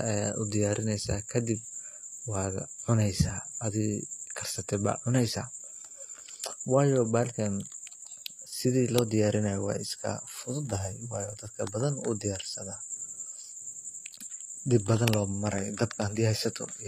ku rideysa kadib waad cuneysa sida loo diyaariya waay fududahay wax